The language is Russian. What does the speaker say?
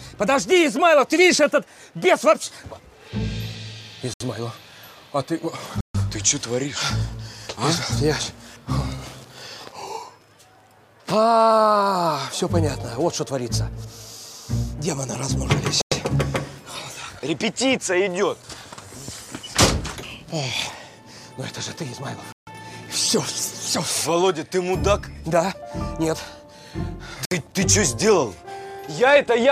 Подожди, Измайлов, ты видишь, этот бес вообще... Измайлов, а ты... Ты что творишь? А? Я... А, все понятно. Вот что творится. Демоны размножились. Репетиция идет. Эх, ну это же ты, Измайлов. Все, все. Володя, ты мудак? Да, нет. Ты, ты что сделал? Я это я,